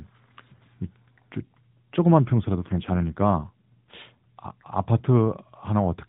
조, 조그만 평수라도 괜찮으니까 아, 아파트 하나 어떻게